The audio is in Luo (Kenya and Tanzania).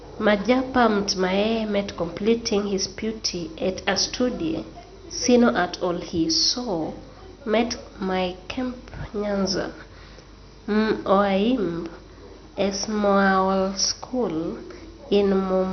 majapa mtmaee met completing his puty et a studie cno at Olyhisooe met maecmp Nyanza, m OAyimb, s maolSchool in m